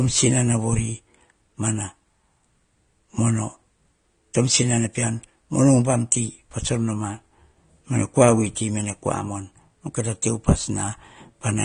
tsinana vori, mono tom tsinama pean, mono ubam ti, pa tsor noma me o kua vuiti mene kua mon. Kita te upas na, pane